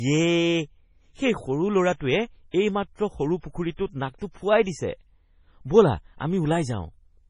ইয়ে! সেই সৰু ল'ৰাটোৱে এইমাত্ৰ সৰু পুখুৰীটোত নাকটো ফুৱাই দিছে। ব'লা আমি ওলাই যাওঁ।